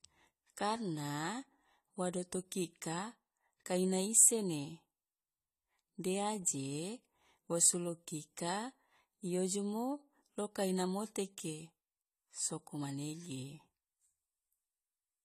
Karena, wa doto kika ka ina isene, de aje wo sola kika i ojomo loka ina moteke, soko manege.